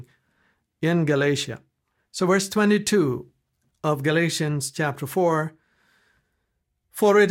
in Galatia. So, verse 22 of Galatians chapter 4 For it